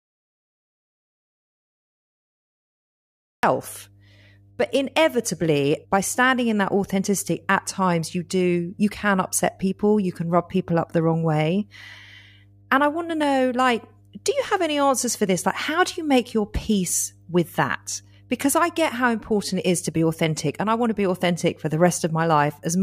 self yourself. But inevitably, by standing in that authenticity, at times you do, you can upset people, you can rub people up the wrong way. And I want to know, like, do you have any answers for this? Like, how do you make your peace with that? Because I get how important it is to be authentic, and I want to be authentic for the rest of my life as